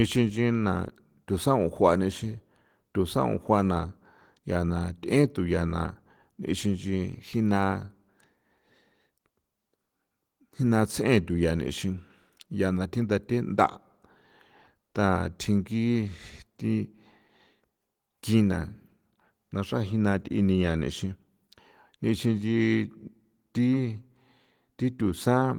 nixin nchi na thusan o jua nexi tusan ojuana ya na th'e thuya na nixi nchi jina jina ts'en thuya nixin yana thendathe nda' ta thjingi thi kina naxra jina th'ini ya nexin nixin nchi thi thi tusan